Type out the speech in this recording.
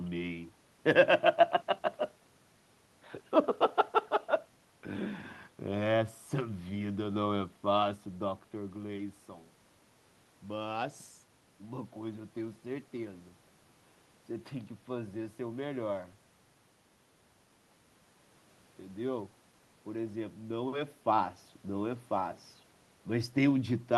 tomei, Essa vida não é fácil, Dr. Gleison. Mas uma coisa eu tenho certeza: você tem que fazer seu melhor, entendeu? Por exemplo, não é fácil, não é fácil. Mas tem um ditado,